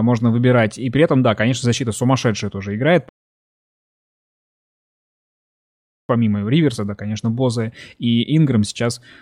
можно выбирать, и при этом, да, конечно, защита сумасшедшая тоже играет, помимо Риверса, да, конечно, Боза и Инграм сейчас,